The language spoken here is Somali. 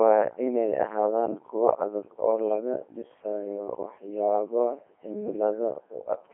waa in ay ahaadaan kuwo adag oo laga dhisay waxyaabo cimilada u